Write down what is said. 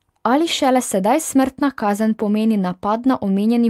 Ali šele sedaj smrtna kazen pomeni napad na omenjeni